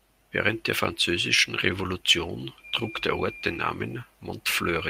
Während der Französischen Revolution trug der Ort den Namen "Mont Fleury".